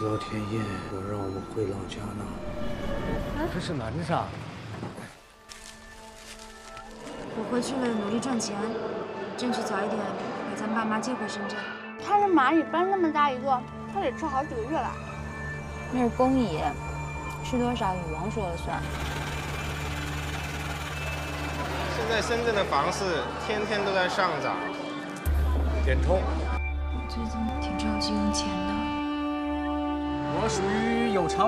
老天爷要让我们回老家呢。这是南沙。我回去了，努力赚钱，争取早一点把咱爸妈接回深圳。他是蚂蚁搬那么大一座，他得吃好几个月了。那是工蚁，吃多少女王说了算。在深圳的房市，天天都在上涨。点通。最近挺着急用钱的。我属于有偿